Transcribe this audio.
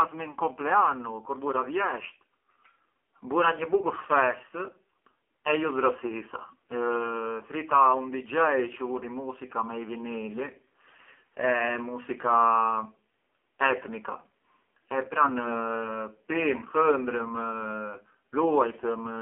sprasmin compleanu, kur bura vjesht, bura një bukur fest e ju dhrosisa, thërrita un dj çë vujë musica me i vinili, musica etnica, e pran pimë, hëndrem, u